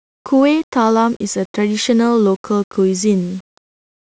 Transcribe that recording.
Kuih Talam IS A Traditional Local Cuisine